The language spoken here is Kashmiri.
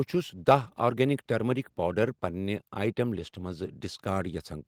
چُھس داہ آرگینِک ٹٔرمٔرِک پوڈر پنِنہِ آیٹم لسٹہٕ منٛز ڈسکارڑ یژھان